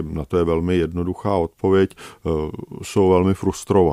na to je velmi jednoduchá odpověď. Eh, jsou velmi frustrovaní